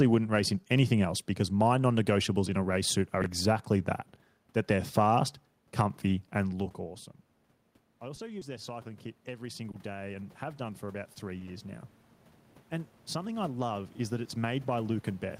wouldn't race in anything else because my non negotiables in a race suit are exactly that that they're fast, comfy, and look awesome. I also use their cycling kit every single day and have done for about three years now. And something I love is that it's made by Luke and Beth,